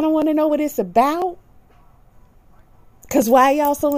of want to know what it's about. Cause why y'all so